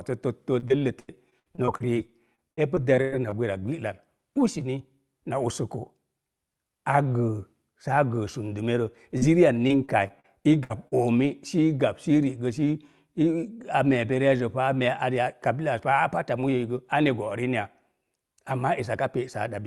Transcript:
wo̱'sət tottoo dəllə te'. Nok riik epu derkrə na gwera ghi'lal, usini na usoko, á gər, saa gər sundumerə, ziriya ninka i gap oomi si gap si ri'gə si i a me̱e̱ verezo pa, a me̱e̱ areya kabilaz pa, a pat a moyoi gə ane go’ rinya? Amma esak a pe'saa ɗabiya